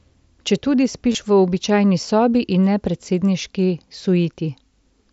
Četudi spiš v običajni sobi, in ne predsedniški suiti.